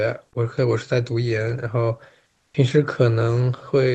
我可我是在读研，然后平时可能会